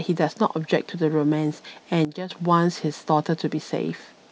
he does not object to the romance and just wants his daughter to be safe